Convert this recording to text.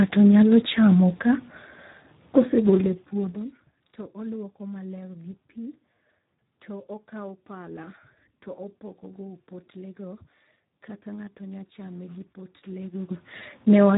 ng'ato nyalo chamo ka, kosegolo e puodho to olwoko maler gi pi to okawo pala to opoko go opotlego kata ng'ato nyachame gi potlegego niwach